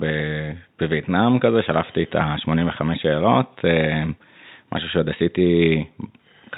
בווייטנאם כזה, שלפתי את ה-85 שאלות, אמ, משהו שעוד עשיתי